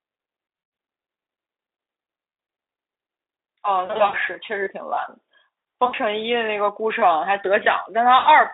哦，那倒是，确实挺烂封神一》的那个顾晟还得奖，但他二